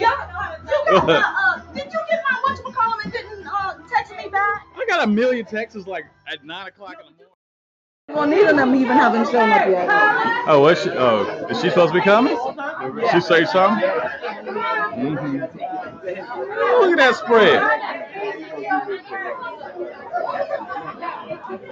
got my, uh, did you get my whatchamacallit and didn't uh, text me back? I got a million texts like at 9 o'clock in the morning. Well, neither of them even haven't shown up yet. Oh, what's she? Oh, is she supposed to be coming? she say something? Look at that spread.